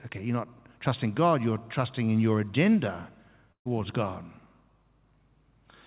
okay, you're not trusting God, you're trusting in your agenda towards God.